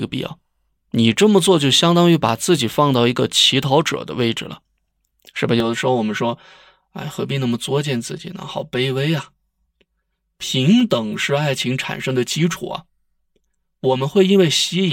个必要。你这么做就相当于把自己放到一个乞讨者的位置了，是吧？有的时候我们说，哎，何必那么作践自己呢？好卑微啊！平等是爱情产生的基础啊，我们会因为吸